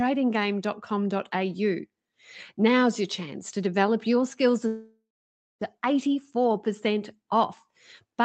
tradinggame.com.au. Now's your chance to develop your skills to 84% off,